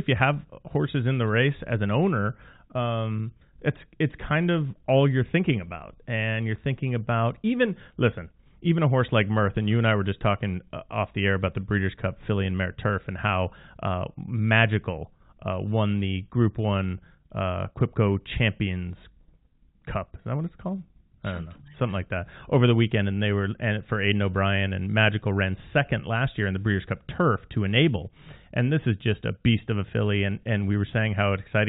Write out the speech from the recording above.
if you have horses in the race as an owner. Um, it's it's kind of all you're thinking about and you're thinking about even listen even a horse like Mirth, and you and I were just talking uh, off the air about the Breeders' Cup filly and mare turf and how uh, magical uh, won the Group One uh, QIPCO Champions Cup. Is that what it's called? I don't know, something like that. Over the weekend, and they were and for Aidan O'Brien and Magical ran second last year in the Breeders' Cup Turf to Enable, and this is just a beast of a filly. And and we were saying how exciting